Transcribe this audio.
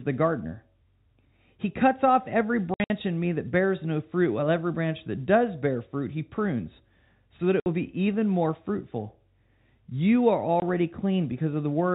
the gardener. He cuts off every branch in me that bears no fruit, while every branch that does bear fruit, he prunes, so that it will be even more fruitful. You are already clean because of the word